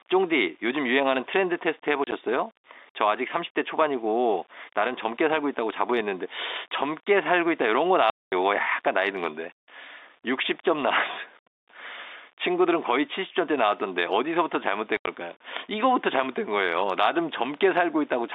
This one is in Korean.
쫑디, 요즘 유행하는 트렌드 테스트 해보셨어요? 저 아직 30대 초반이고, 나름 젊게 살고 있다고 자부했는데, 젊게 살고 있다, 이런 거 나오면 이거 약간 나이 든 건데. 60점 나왔어. 친구들은 거의 70점대 나왔던데, 어디서부터 잘못된 걸까요? 이거부터 잘못된 거예요. 나 좀 젊게 살고 있다고